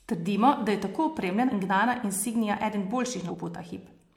Trdimo, da je tako opremljena in gnana insignia eden boljših nakupov ta hip.